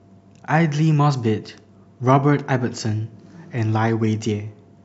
Aidli Mosbit Robert Ibbetson and Lai Weijie